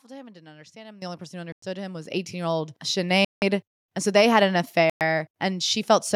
to him and didn't understand him. The only person who understood him was 18 year old Sinead. And so they had an affair, and she felt so